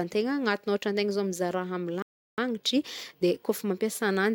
zahavantegna agnatiny ôhatra antegna zao mizaha raha amy lagnitry de kaofa mampiasa agnanjy